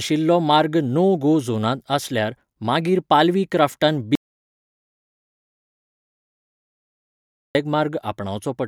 आशिल्लो मार्ग नो गो झोनांत आसल्यार, मागीर पालवी क्राफ्टान झेग मार्ग आपणावचो